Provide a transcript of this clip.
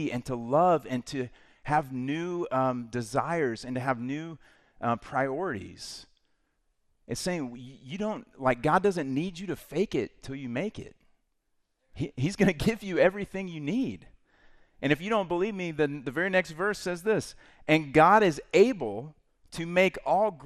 and to love and to have new um, desires and to have new uh, priorities. It's saying you don't, like, God doesn't need you to fake it till you make it. He, he's going to give you everything you need. And if you don't believe me, then the very next verse says this And God is able to make all